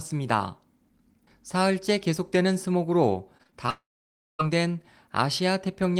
겪었습니다. 사흘째 계속되는 스모그로 다음 예정된 아시아 태평양